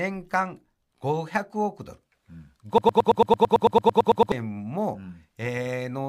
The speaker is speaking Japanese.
年間500億ドル、うん、5円も、うん、えー、農